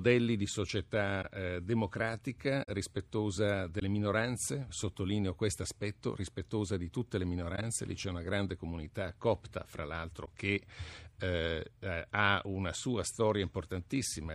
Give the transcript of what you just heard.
modelli di società democratica, rispettosa delle minoranze, sottolineo questo aspetto, rispettosa di tutte le minoranze, lì c'è una grande comunità copta, fra l'altro, che eh, eh, ha una sua storia importantissima,